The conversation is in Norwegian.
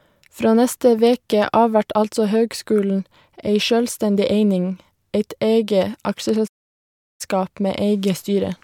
Frå neste veke av vert altså høgskulen ei sjølvstendig eining, eit eige aksjeselskap med eige styre.